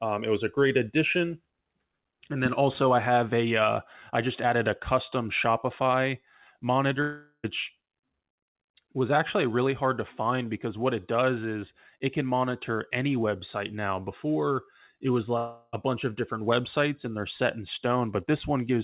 um, it was a great addition and then also i have a uh, I just added a custom shopify monitor which was actually really hard to find because what it does is it can monitor any website now before it was a bunch of different websites and they're set in stone but this one gives